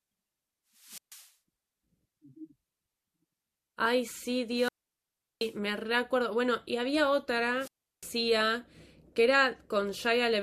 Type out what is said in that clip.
Ay, sí, me recuerdo. Bueno, y había otra, decía, que era con Shia